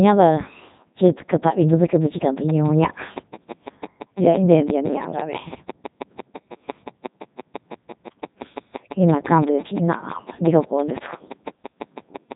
ñá da ɨ kataꞌvi ntɨ dɨ́ kɨntɨ hɨ kantɨ̄ɨ ñuu ñaꞌa a inte nti a ní ñaꞌa ngá ve inākáan ntɨɨ tiꞌi naꞌa ntíko kōó ntɨ tu.